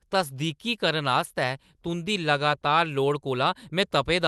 तसदीकीकरण आस्तै तुंʼदी लगातार लोड़ कोला में तपे